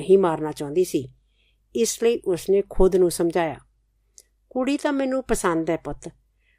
ਨਹੀਂ ਮਾਰਨਾ ਚਾਹੁੰਦੀ ਸੀ ਇਸ ਲਈ ਉਸਨੇ ਖੁਦ ਨੂੰ ਸਮਝਾਇਆ ਕੁੜੀ ਤਾਂ ਮੈਨੂੰ ਪਸੰਦ ਹੈ ਪੁੱਤ